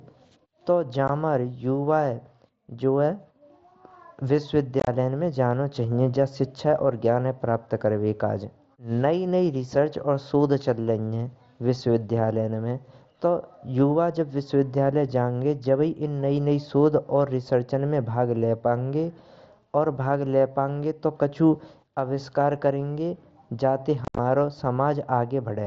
तो जमार युवाय जो है विश्वविद्यालये में जानो चाहियें जा सिखायें और ज्ञानायें प्राप्त करवे काज। नई नई रिसर्च और शोध चल रही हैं। विश्वविद्यालये में तो युवा जब विश्वविद्यालये जायेंगे जबई इन नई नई रिसर्च और शोध में भाग ले पाएंगे। और भाग ले पाएंगे तो कछु आविष्कार करेंगे, जाते हमारो समाज आगे